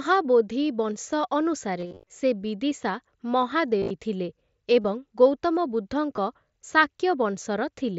ମହାବୋଧି-ବଂଶ ଅନୁସାରେ, ସେ ବିଦିଶା ମହାଦେବୀ ଥିଲେ ଏବଂ ଗୌତମ ବୁଦ୍ଧଙ୍କ ଶାକ୍ୟ ବଂଶର ଥିଲେ